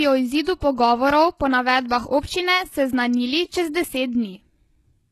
bi o izidu pogovorov po navedbah občine seznanili čez deset dni.